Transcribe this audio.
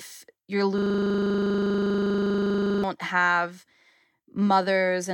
if you're losing don't have mothers